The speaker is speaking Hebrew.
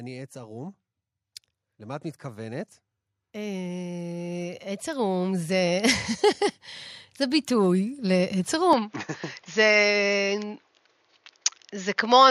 אני עץ ערום. למה את מתכוונת? אה, עץ ערום זה... זה ביטוי לעץ ערום. זה... זה כמו